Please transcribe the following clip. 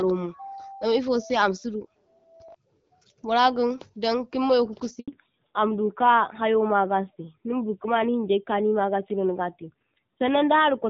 munu, zam ifose ama sidu bara gi daŋ kin mayo kusi ama duka hayo magase nim dukama ni hinjai kani magase no negate. saŋnaŋ da na